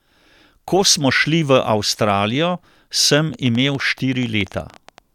Ko smo šli v Avstralijo, sem imel štiri leta.